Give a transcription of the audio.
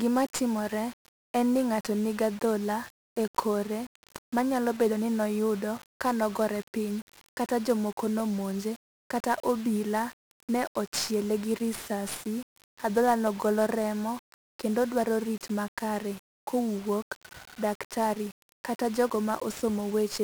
Gimatimore en ni ng'ato nigi adhola e kore manyalo bedo ni noyudo kanogore piny kata jomoko nomonje kata obila ne ochiele gi risasi. Adholano golo remo kendo odwaro rit makare kowuok daktari kata jogo ma osomo weche